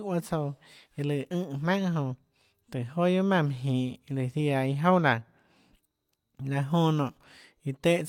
bahâ tsouã iã lùã ùnhã jmaùnhàjonã tùhå joà guiohà maùnã mønã jinhå lùã ziaã iâ jouà laã laã jonã nonê iã téhã